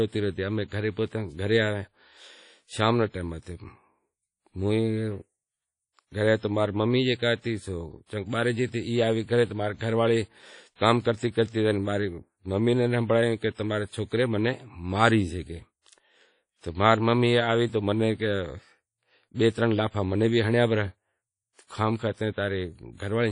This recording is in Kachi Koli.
شام نے ٹیم باہر ممی آوی تو شام نو کام کرے کرے گھرے ماں ری گھر واری ماں ری ممی نا ہنبھڑایو کہ تھاں رے سورے مناں ماری تو ماں ری ممی آوی تو بئے ترن لاپھا منیں بھی ہنڑیا پرہا۔